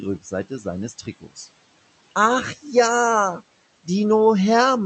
Rückseite seines Trikots. Ach ja, Dino Hermann,